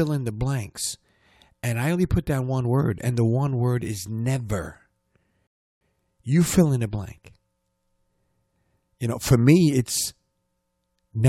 in the blanks, and I only put down one word, and the one word is never. You fill in a blank. You know, for me, it's never